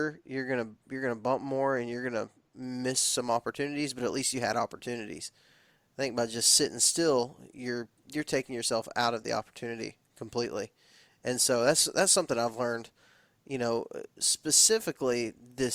you're gonna you're gonna bump more and you're gonna miss some opportunities, but at least you had opportunities. I think by just sitting still, you're you're taking yourself out of the opportunity completely, and so that's that's something I've learned. You know, specifically this